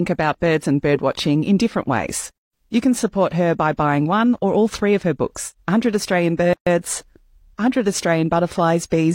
about birds and birdwatching in different ways. You can support her by buying one or all three of her books 100 Australian Birds, 100 Australian Butterflies, Bees,